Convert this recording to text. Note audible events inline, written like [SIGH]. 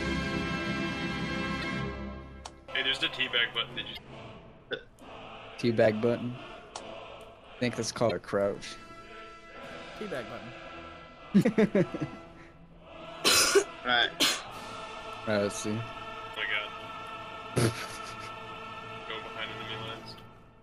Hey, there's the teabag button. Did you Teabag button. I think that's called a crouch. Feedback button. [LAUGHS] Alright. Alright, uh, let's see. Oh my god. [LAUGHS] Go behind enemy lines.